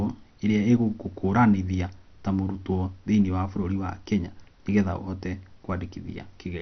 ĩrĩa ĩgũgũkũranithia ta mũrũtwo thĩiniĩ wa bũrũri wa Kenya, nĩgetha ũhote kwandĩkithia kĩgerio